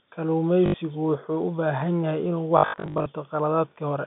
Kalluumeysigu wuxuu u baahan yahay inuu wax ka barto khaladaadkii hore.